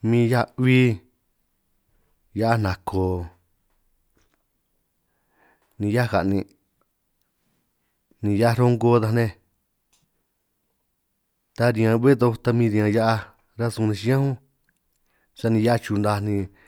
bin hia'aj bbí, hia'aj nako ni hia'aj ka'nin' ni hia'aj rongo taj ne', ta riñan bé toj ta min riñan hia'aj ránj sun nej chiñánj únj, sani hia'aj chunaj ni